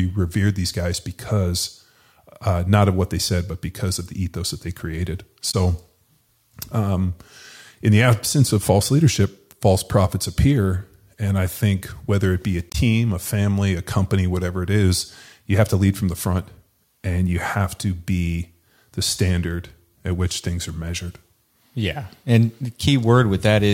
revered these guys because." uh, not of what they said, but because of the ethos that they created. So, um, in the absence of false leadership, false prophets appear. And I think whether it be a team, a family, a company, whatever it is, you have to lead from the front and you have to be the standard at which things are measured. Yeah. And the key word with that is,